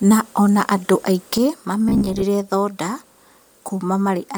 Na ona andũ angĩ mamenyerire thonda kuuma marĩ